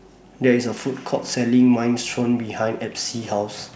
There IS A Food Court Selling Minestrone behind Epsie's House